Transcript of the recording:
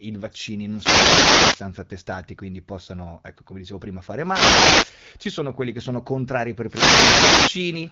i vaccini non siano stati abbastanza testati, quindi possano, ecco, come dicevo prima, fare male. Ci sono quelli che sono contrari per principio ai vaccini,